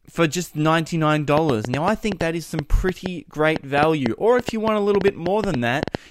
for just $99. Now, I think that is some pretty great value. Or if you want a little bit more than that,